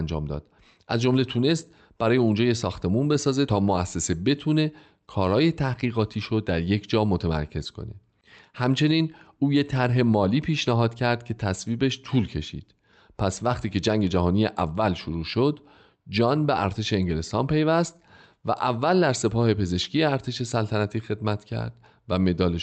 انجام داد از جمله تونست برای اونجا یه ساختمون بسازه تا مؤسسه بتونه کارهای تحقیقاتی رو در یک جا متمرکز کنه همچنین او یه طرح مالی پیشنهاد کرد که تصویبش طول کشید پس وقتی که جنگ جهانی اول شروع شد جان به ارتش انگلستان پیوست و اول در سپاه پزشکی ارتش سلطنتی خدمت کرد و مدال